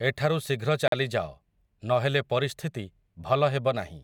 ଏଠାରୁ ଶୀଘ୍ର ଚାଲିଯାଅ, ନହେଲେ ପରିସ୍ଥିତି, ଭଲ ହେବ ନାହିଁ ।